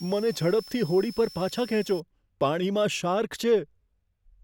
મને ઝડપથી હોડી પર પાછા ખેંચો, પાણીમાં શાર્ક છે.